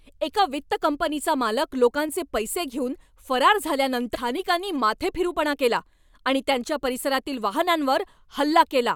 एका वित्त कंपनीचा मालक लोकांचे पैसे घेऊन फरार झाल्यानंतर स्थानिकांनी माथेफिरूपणा केला आणि त्यांच्या परिसरातील वाहनांवर हल्ला केला.